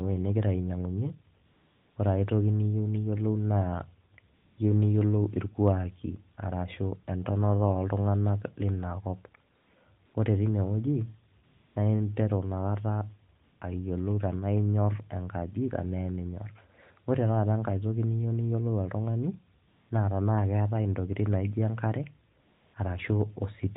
ewueji ningira ainyangunye, ore aitoki niyieu niyiolou naa iyieu niyiolou ilkuaaki aashu entonata ooltungana leinakop, ore teine wuejinaa interu nakata ayiolou tenaa inyorr enkaji tenaa eminyorr, ore taata enkae toki niyieu niyiolou oltungani naa tenaa keetai ntokitin naijo enkare, aashu ositima